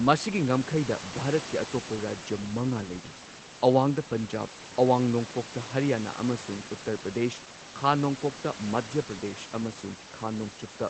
ꯃꯁꯤꯒꯤ ꯉꯝꯈꯩꯗ ꯚꯥꯔꯠꯀꯤ ꯑꯇꯣꯞꯄ ꯔꯥꯖ꯭ꯌ ꯃꯉꯥ ꯂꯩꯔꯤ ꯑꯋꯥꯡꯗ ꯄꯟꯖꯥꯕ, ꯑꯋꯥꯡ ꯅꯣꯡꯄꯣꯛꯇꯥ ꯍꯔꯌꯥꯅꯥ ꯑꯃꯁꯨꯡ ꯎꯠꯇꯔ ꯄ꯭ꯔꯗꯦꯁ, ꯈꯥ ꯅꯣꯡꯄꯣꯛꯇ ꯃꯙ꯭ꯌꯥ ꯄ꯭ꯔꯗꯦꯁ, ꯑꯃꯁꯨꯡ ꯈꯥ ꯅꯣꯡꯆꯨꯞꯇ